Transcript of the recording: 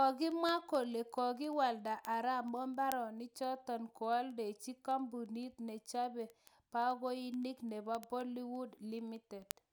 Kokimwa kole kokoikwalda Arap moi mbaronik chotok koaldachi kampunit nechapei bakoinik nebo Plywood Limited